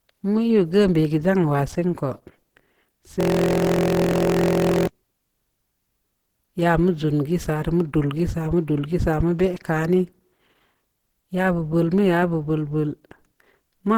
muya geu bəgeu wasiinko sai ya mu dulgisa-mudulgisa-mudulgisa mu bə ka'a nii ya bubulmi-ya babulbul